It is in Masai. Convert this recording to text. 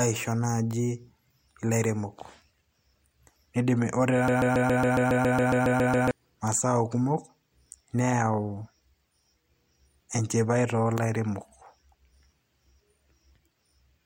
Aisho naji ilaremok. Nedumi Ore naa masao kumok neau enchipai tolairemok.